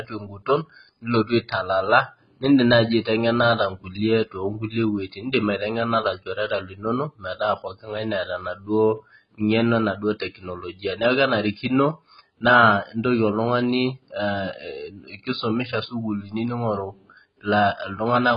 taiatua enguton nilotu aitalala nindim naaji aitengana nkulie metaa pooki ngane neeta enaduo ngeno enaduo teknolojia .neeku kenarikino nisumisha sukulini iltunganak